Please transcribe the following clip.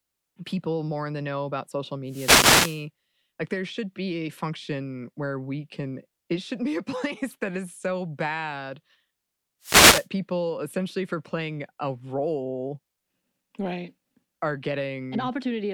people more in the know about social media than me, like there should be a function where we can, it shouldn't be a place that is so bad that people essentially for playing a role. Right. Are getting an opportunity